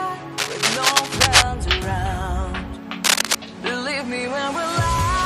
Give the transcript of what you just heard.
me when we're